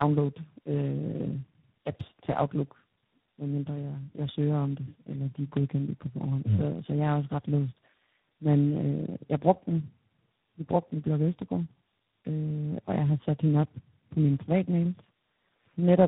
downloade øh, apps til Outlook, medmindre jeg, jeg søger om det, eller de er godkendt på forhånd. Ja. Så, så jeg er også ret låst. Men øh, jeg brugte den. Vi brugte den i Blok Østergaard, øh, og jeg har sat hende op på min privatmails. Netop